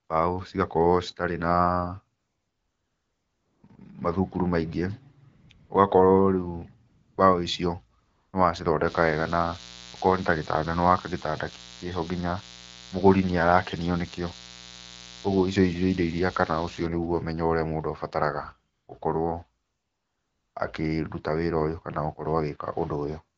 mbaũ cigakorwo citarĩ na mathunguru maingĩ, ũgakorwo rĩu mbaũ icio nĩ wacithondeka wega na okorwo nĩ ta gĩtanda, nĩ waka gĩtanda kĩho nginya mũgũri nĩ arakenio nĩkĩo ũguo icio nĩ indo iria kana ũcio nĩguo ũmenyo ũrĩa mũndũ abataraga gũkorwo akĩruta wĩra ũyũ kana gũkorwo agĩka ũndũ ũyũ.